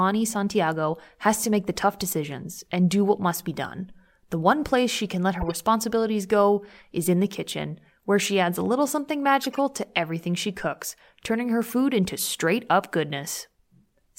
Imani Santiago has to make the tough decisions and do what must be done. The one place she can let her responsibilities go is in the kitchen, where she adds a little something magical to everything she cooks, turning her food into straight up goodness.